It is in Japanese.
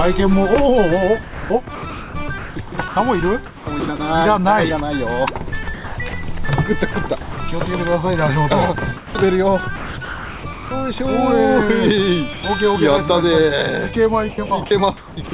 マイケンもおおおおお タモいるタモいらないいらないいらないよ食った食った気をつけてくださいね足元 滑るよでしょう。オーケーオーケー。やったでいけまいけま。いけまいけ